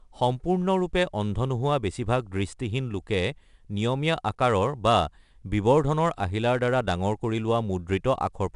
সম্পূৰ্ণৰূপে অন্ধ নোহোৱা বেছিভাগ দৃষ্টিহীন লোকে নিয়মীয়া আকাৰৰ বা বিবৰ্ধনৰ আহিলাৰদ্বাৰা ডাঙৰ কৰি লোৱা মুদ্ৰিত আখৰ